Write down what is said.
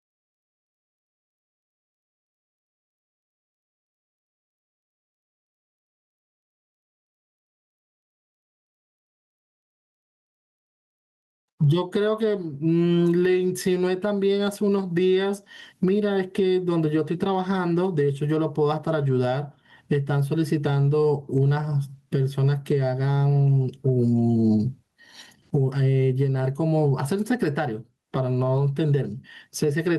Yo creo que mm, le insinué también hace unos días, mira, es que donde yo estoy trabajando, de hecho yo lo puedo hasta ayudar, están solicitando unas personas que hagan un, u- eh, llenar como, hacer un secretario, para no entenderme. Ser